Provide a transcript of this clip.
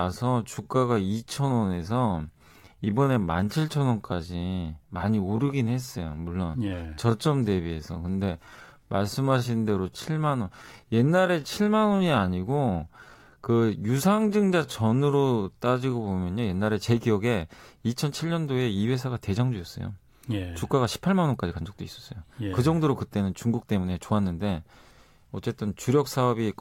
나서 주가가 2,000원에서 이번에 17,000원까지 많이 오르긴 했어요. 물론 예. 저점 대비해서. 근데 말씀하신 대로 7만 원. 옛날에 7만 원이 아니고 그 유상증자 전으로 따지고 보면요. 옛날에 제 기억에 2007년도에 이 회사가 대장주였어요. 예. 주가가 18만 원까지 간 적도 있었어요. 예. 그 정도로 그때는 중국 때문에 좋았는데 어쨌든 주력 사업이